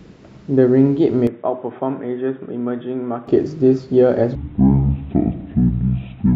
the ringgit may outperform Asia's emerging markets this year as Brent start to